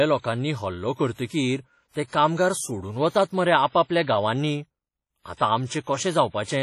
लोकांनी हल्लो करतकीर ते कामगार सोडून वतात मरे आपापल्या गांवांनी, आतां आमचें कशें जावपाचें?